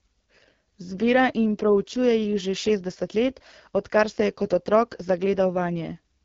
Zbira in proučuje jih že šestdeset let, odkar se je kot otrok zagledal vanje.